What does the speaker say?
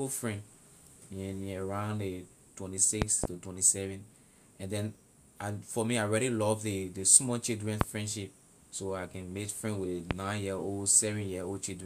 friend and he around ley twenty six to twenty seven and then for me I really love ley small children friendship so I can make friend with ley nine year old seven year old children